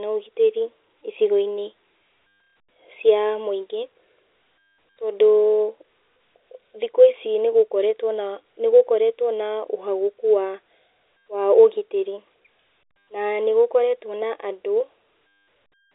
na ũgitĩri icigoinĩ cia mũingĩ, tondũ thikũ ici nĩgũkoretwo na nĩgũkoretwo na ũhagũku wa wa ũgitĩri. Na nĩgũkoretwo na andũ,